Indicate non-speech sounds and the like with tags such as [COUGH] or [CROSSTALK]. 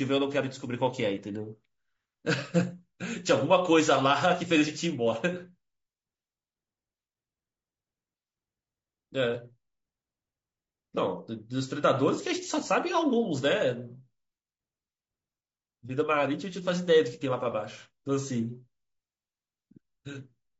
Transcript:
eu não quero descobrir qual que é, entendeu? [LAUGHS] Tinha alguma coisa lá [LAUGHS] que fez a gente ir embora. É. Não, do- dos predadores que a gente só sabe alguns, né? Vida marítima, a gente não faz ideia do que tem lá pra baixo. Então, assim,